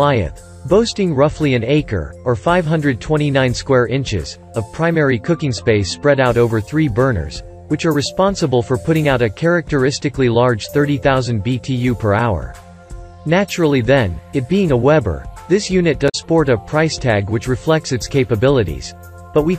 Goliath, boasting roughly an acre, or 529 square inches, of primary cooking space spread out over three burners, which are responsible for putting out a characteristically large 30,000 BTU per hour. Naturally then, it being a Weber, this unit does sport a price tag which reflects its capabilities, but we